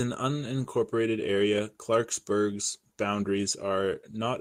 an unincorporated area, Clarksburg's boundaries are not